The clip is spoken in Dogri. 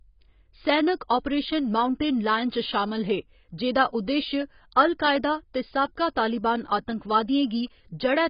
सैनक अपरेशन माउंटेन लायन च शामल हे, जेह्‌दा उद्देश अल कायदा ते साबका तालिबान आतंकवादियें गी जढ़ै